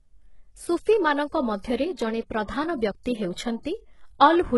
ସୁଫିମାନଙ୍କ ମଧ୍ୟରେ ଜଣେ ପ୍ରଧାନ ବ୍ୟକ୍ତି ହେଉଛନ୍ତି 'ଅଲ୍‌